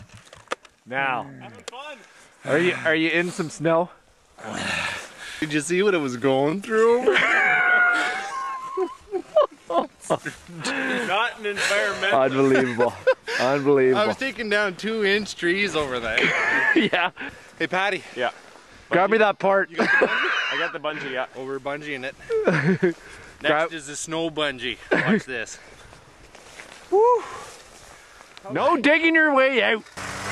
Now, fun. Are you are you in some snow? Did you see what it was going through? Not an environment. Unbelievable. Unbelievable. I was taking down two inch trees over there. yeah. Hey Patty. Yeah. Grab me that part. Got I got the bungee, yeah. Over are bungeeing it. Next Grab is the snow bungee. Watch this. Woo. No digging your way out.